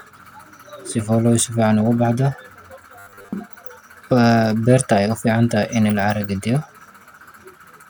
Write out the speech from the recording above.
Haddii uu si fiican ugu baxo, beerta ayay u fiicantahay in la carra gadiyo